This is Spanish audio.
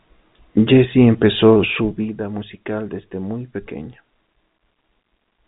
Jesse empezó su su vida musical desde muy pequeño.